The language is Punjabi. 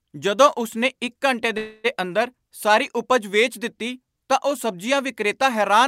ਜਦੋਂ ਉਸ ਨੇ ਇੱਕ ਘੰਟੇ ਦੇ ਅੰਦਰ ਸਾਰੀ ਉਪਜ ਵੇਚ ਦਿੱਤੀ ਤਾਂ ਉਹ ਸਬਜ਼ੀਆਂ ਵਿਕਰੇਤਾ ਹੈਰਾਨ